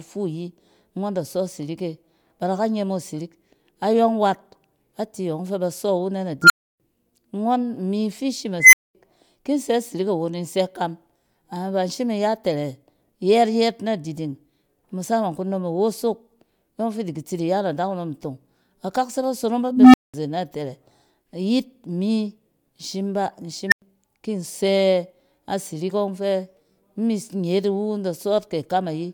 ngↄn da sↄ sirik e ba da ka nye mo sirik. Ayↄng wat a ti yↄng fɛ ba sↄ wu nɛ na Ngↄn-imi fi shim kin sɛ sirik awo ni in sɛ kam. A ba in shim in ya tɛrɛ yɛt-yɛt nadiding musaman nunom inoso yↄng fi da tsi di yan adakunom ntong. Bakak se ba sonong ba izen na tɛrɛ, iyit, imi in shim ba. In shim kin sɛ asirik ↄng fɛ imi nyet iwu in da sↄt kɛ ikam ayi